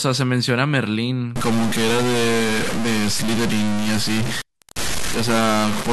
sea, se menciona Merlín, como que era de, de Slytherin y así, o sea, por